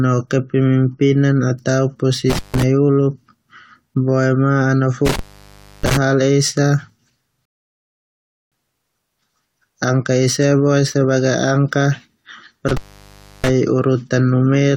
no kepemimpinan atau posisi nai uluk, boema ana hal esa. Angka esa ia boe sebagai angka nai urutan numerik